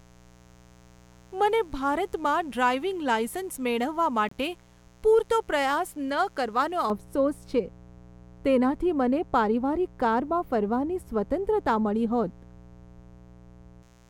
મને ભારતમાં driving licence મેળવવા માટે પૂરતો પ્રયાસ ન કરવાનો અફસોસ છે. તેનાથી મને પારિવારિક કારમાં ફરવાની સ્વતંત્રતા મળી હોત.